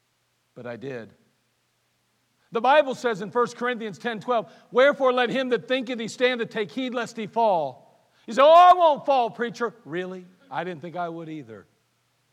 But I did. The Bible says in 1 Corinthians 10 12, Wherefore let him that thinketh he standeth take heed lest he fall. You say, Oh, I won't fall, preacher. Really? I didn't think I would either.